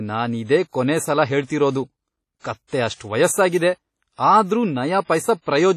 ನಾನಿದೇ ಕೊನೇ ಸಲ ಹೇಳ್ತಿರೋದು.. ಕತ್ತೆ ಅಷ್ಟ್ ವಯಸ್ಸಾಗಿದೆ, ಆದ್ರೂ ನಯಾಪೈಸ ಪ್ರಯೋಜ್ನ